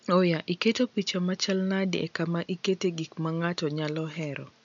oya iketo picha machal nade e kama ikete gik mar ng'ato nyalo hero